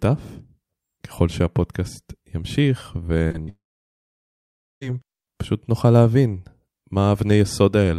ככל שהפודקאסט ימשיך ונתעמק פשוט נוכל להבין מה אבני יסוד האלה